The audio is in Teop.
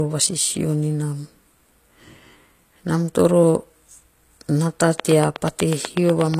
vasisio ninam. Nam toro hata tea pate hio